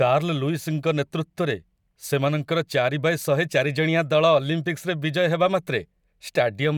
Carl ଲୁଇସ୍‌ଙ୍କ ନେତୃତ୍ୱରେ ସେମାନଙ୍କର ୪x୧୦୦ ଚାରିଜଣିଆ ଦଳ ଅଲିମ୍ପିକ୍ସରେ ବିଜୟ ହେବା ମାତ୍ରେ, ଷ୍ଟାଡିୟମରେ